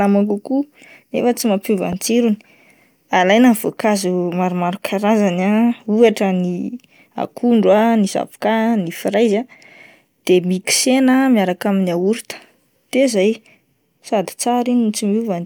kokoa nefa tsy mampiova ny tsirony, alaina ny voankazo maromaro karazany ah ohatra ny akondro, ny zavoka, ny fraizy ah, de miksena miaraka amin'ny yaorta de zay, sady tsara iny no tsy miova ny